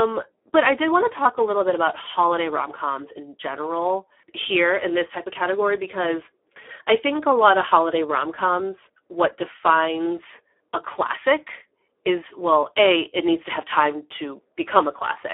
Um, but I did want to talk a little bit about holiday rom coms in general here in this type of category because I think a lot of holiday rom coms, what defines a classic is well, a it needs to have time to become a classic,